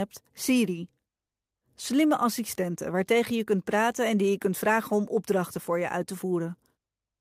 hebt, Siri. Slimme assistenten waartegen je kunt praten en die je kunt vragen om opdrachten voor je uit te voeren.